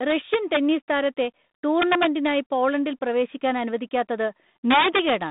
Russian tennis താരത്തെ ടൂർണമെന്‍റിനായി പോളണ്ടിൽ പ്രവേശിക്കാൻ അനുവദിക്കാത്തത് നീതികേടാണ്‌.